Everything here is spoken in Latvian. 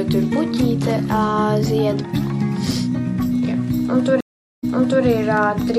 tad tur puķīte uh, zied Un tur ir uh,